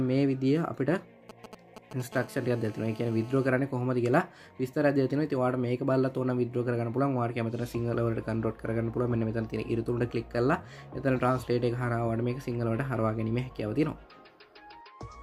මේ විදිිය අපිට ඉස්ට්‍රක්ෂට ඇතින කියන විද්‍රෝ කරන කොහොමද කියලා විස්තර ඇතින තිවාට මේ බල තොන විද්‍රෝ කරන පුළන් වාර්ක මතර සිංහලවට කන්ඩොට් කරන පුළ මෙ මෙතන තින ඉරතුට කලික් කල්ලා එතන ට්‍රන්ස්ලේට හරවාට මේ සිංහලවට හරවාගැනීම හැකවතිනවා